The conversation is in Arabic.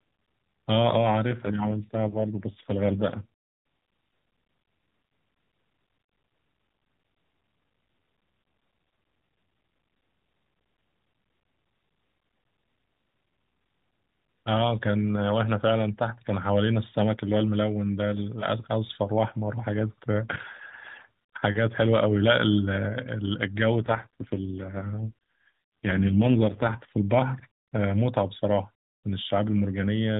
اه اه عارفها دي عملتها برضو بس في الغردقة اه كان واحنا فعلا تحت كان حوالينا السمك اللي هو الملون ده الأصفر وأحمر وحاجات حاجات حلوة أوي لا ال- ال- الجو تحت في ال يعني المنظر تحت في البحر آه، متعة بصراحة من الشعاب المرجانية